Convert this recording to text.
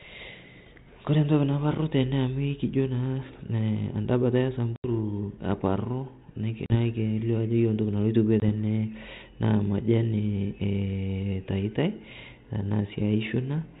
Kore ntoki naparu tene amu ikijo naa tanda bata esamburu aparu naa keilio ajo iyolo ntoki naloito kwee tenee naa majani eitaitai tanaa sii aichuna